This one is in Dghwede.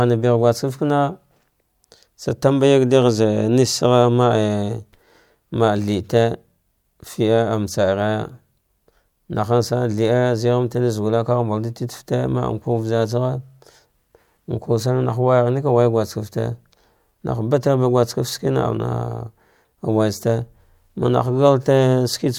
bugh guske fte kana, tsa tanba yagtegh zeghe nistaghe, a mave ma'al thirdte fiɗa ah matsa rajar aja zegh mata nebe gulle kagh mbaldu tite que fete, maidh nkwu vajarstage nkuw sane nah waya ghene ka wuyne guske fte hah batarba guske fte ske auwaya ste, mba anah galtiec sue tsa